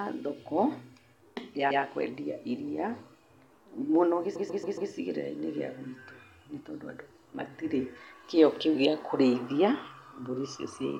thoko, ya kwendia iria, mũno gĩcigĩrĩrainĩ gĩa guitũ, nĩtondũ andu matirĩ kĩo kĩu gĩa kũrĩithia, mbũri icio cia